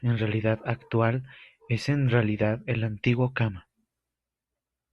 en realidad actual es en realidad el antiguo Kama.